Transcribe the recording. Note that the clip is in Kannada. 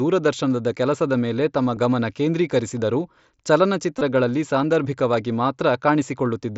ದೂರದರ್ಶನದ ಕೆಲಸದ ಮೇಲೆ ತಮ್ಮ ಗಮನ ಕೇಂದ್ರೀಕರಿಸಿದರು, ಚಲನಚಿತ್ರಗಳಲ್ಲಿ ಸಾಂದರ್ಭಿಕವಾಗಿ ಮಾತ್ರ ಕಾಣಿಸಿಕೊಳ್ಳುತ್ತಿದ್ದರು.